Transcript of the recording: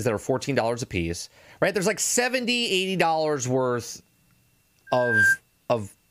that are $14 a piece right there's like 70 $80 worth of of